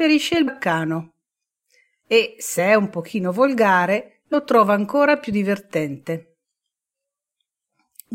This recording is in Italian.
Preferisce il baccano, e, se è un pochino volgare, lo trova ancora più divertente.